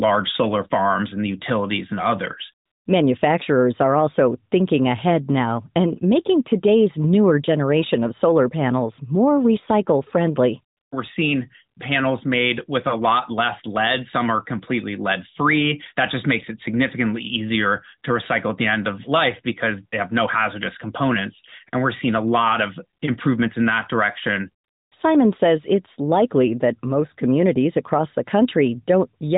large solar farms and the utilities and others. Manufacturers are also thinking ahead now and making today's newer generation of solar panels more recycle friendly. We're seeing panels made with a lot less lead. Some are completely lead free. That just makes it significantly easier to recycle at the end of life because they have no hazardous components. And we're seeing a lot of improvements in that direction. Simon says it's likely that most communities across the country don't yet